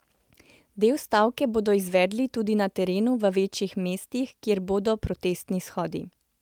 Del stavke bodo izvedli tudi na terenu v večjih mestih, kjer bodo protestni shodi.